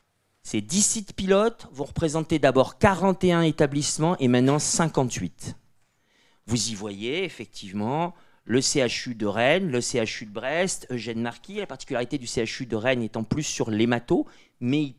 Ces 10 sites pilotes vous représenter d'abord 41 établissements et maintenant 58. Vous y voyez effectivement le CHU de Rennes, le CHU de Brest, Eugène Marquis. La particularité du CHU de Rennes étant plus sur l'hémato, mais il